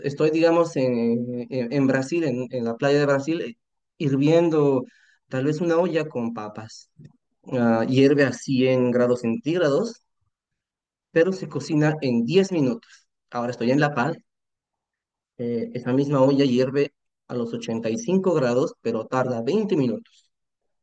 estoy digamos, en, en- en Brasil, en, en la playa de Brasil, eh, hirviendo tal vez una olla con papas. Ah, hierve a 100 grados centígrados, pero se cocina en 10 minutos. Ahora estoy en La Paz Eh, esa misma olla hierve a los 85 grados, pero tarda 20 minutos